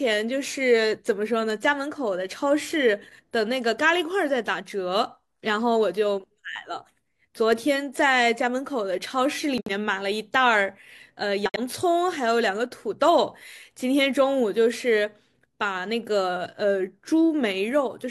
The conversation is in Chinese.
前就是怎么说呢，家门口的超市的那个咖喱块儿在打折，然后我就买了。昨天在家门口的超市里面买了一袋儿，呃，洋葱，还有两个土豆，今天中午就是把那个呃猪梅肉，就